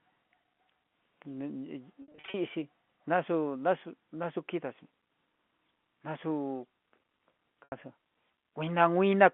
ne- ne xhixi naxu naxu kidaxhi, naxu kaxu nguina nguina